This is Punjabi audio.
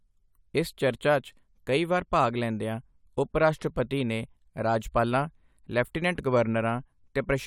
ਇਸ ਚਰਚਾ 'ਚ ਕਈ ਵਾਰ ਭਾਗ ਲੈਂਦਿਆਂ, ਉਪ ਰਾਸ਼ਟਰਪਤੀ ਨੇ ਰਾਜਪਾਲਾਂ ਲੈਫ਼ਟੀਨੈਂਟ ਗਵਰਨਰਾਂ ਤੇ